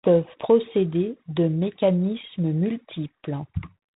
peuvent procéder de mécanismes multiples.